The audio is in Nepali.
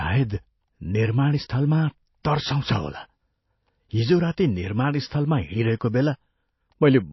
सायद निर्माण स्थल तर्साउँछ होला। हिजो राति निर्माण स्थलमा हिँडिरहेको बेला मैले